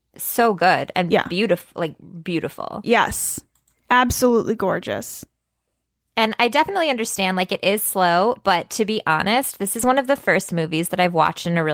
So good and yeah. beautiful, like beautiful. Yes. Absolutely gorgeous. And I definitely understand, like, it is slow, but to be honest, this is one of the first movies that I've watched in a really